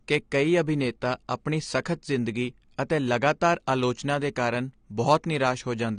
ਕਿ ਕਈ ਅਭਿਨੇਤਾ ਆਪਣੀ ਸਖ਼ਤ ਜ਼ਿੰਦਗੀ ਅਤੇ ਲਗਾਤਾਰ ਆਲੋਚਨਾ ਦੇ ਕਾਰਨ ਬਹੁਤ ਨਿਰਾਸ਼ ਹੋ ਜਾਂਦੇ